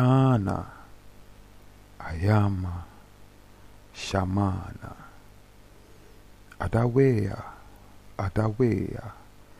ashana ayama shamana adawea adawea